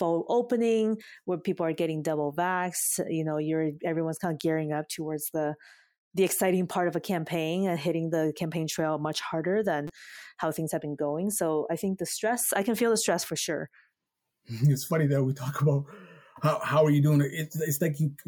fall opening where people are getting double vax. You know, you're everyone's kind of gearing up towards the the exciting part of a campaign and hitting the campaign trail much harder than how things have been going. So I think the stress, I can feel the stress for sure. It's funny that we talk about how how are you doing? It's it's like you